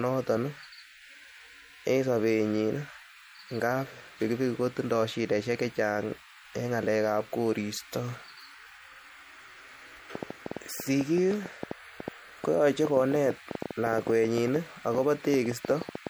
en sobenyin ngab pikipikit kotindo shidaishek che chang en ng'alek ab koristo, sigik ko yoche konet lakwenyini agobo tegisto